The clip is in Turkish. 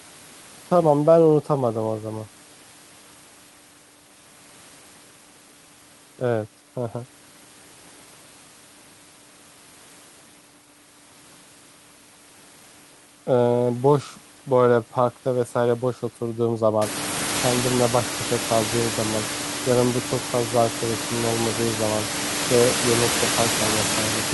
Tamam, ben unutamadım o zaman. Evet. hı hı. Eee, boş böyle parkta vesaire boş oturduğum zaman, kendimle baş başa kaldığım zaman, yanımda çok fazla arkadaşımın olmadığı zaman ve yemek yaparken vesaire